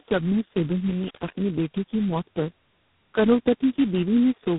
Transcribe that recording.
submersible میں اپنے بیٹے کی موت پر کروڑ پتی کی بیوی نے سوگ